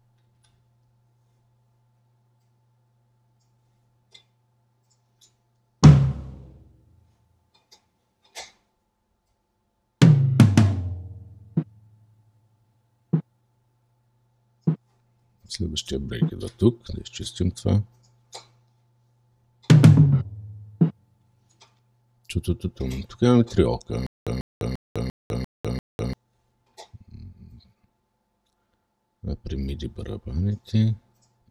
изчистя бреги до тук, да изчистим това. Тук имаме три ока. А при миди барабаните,